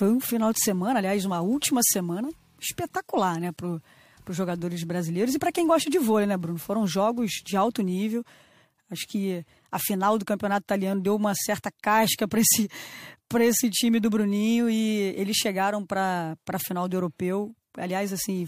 foi um final de semana, aliás, uma última semana espetacular, né, para os jogadores brasileiros e para quem gosta de vôlei, né, Bruno? Foram jogos de alto nível, Acho que a final do campeonato italiano deu uma certa casca para esse, esse time do Bruninho e eles chegaram para a final do europeu. Aliás, assim,